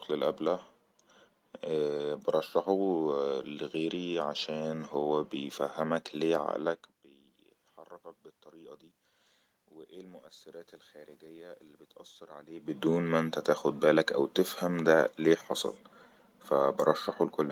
الأبلى برشحه عع لغيري عشان هو بيفهمك ليه عقلك بيي حركك بالطريقة دي وإيه المؤشرات الخارجية اللي بتأثر عليه بدون منت تاخد بالك أو تفهم ده ليه حصل فبرشحه لكل